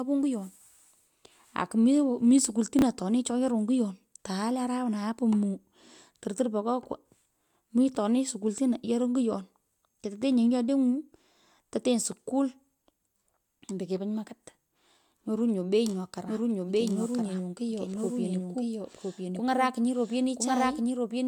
nyopo onyuyon. aku mi skultino atoni cho yoroi onguyon tae le arawanue po muu turtur pokokwo. mitoni skultino yoroi onguyon. ketetenyi nyoyongdeng’u. tetenyi skul ando kepenyi makit nyorunyi nyu bei nyo karam. mokenye nye ropyeniku kung’arakiny. ropyenichai